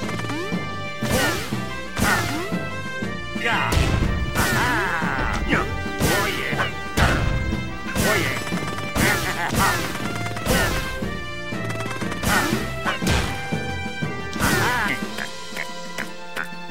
Yeah. À. Yeah. Oh yeah. Oh yeah. À.